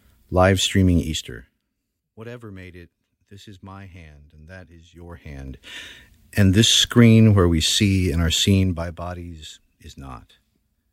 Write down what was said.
live streaming Easter. Whatever made it, this is my hand, and that is your hand. And this screen where we see and are seen by bodies is not.